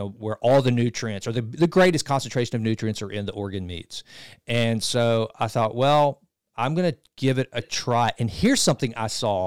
know where all the nutrients or the, the greatest concentration of nutrients are in the organ meats and so i thought well i'm going to give it a try and here's something i saw